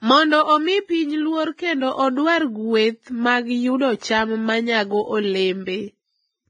Mondo omi piny luor kendo odwar gueth mag yudo cham ma nyago olembe.